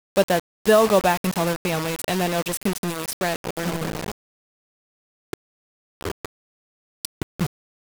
but that they'll go back and tell their families, and then it'll just continually spread over and mm-hmm. over again. Yes.